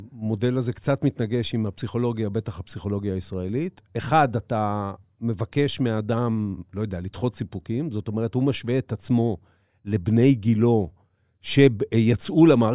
המודל הזה קצת מתנגש עם הפסיכולוגיה, בטח הפסיכולוגיה הישראלית. אחד, אתה מבקש מאדם, לא יודע, לדחות סיפוקים, זאת אומרת, הוא משווה את עצמו לבני גילו שיצאו למערכת